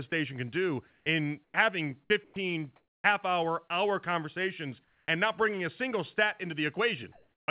station can do in having 15 half hour, hour conversations and not bringing a single stat into the equation.